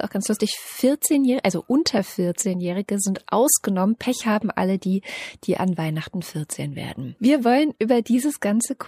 auch ganz lustig, 14-Jährige, also unter 14-Jährige sind ausgenommen. Pech haben alle die, die an Weihnachten 14 werden. Wir wollen über dieses ganze